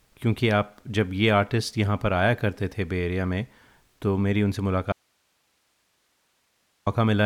क्योंकि आप जब ये आर्टिस्ट यहाँ पर आया करते थे बे एरिया में तो मेरी उनसे मुलाकात मौका मिला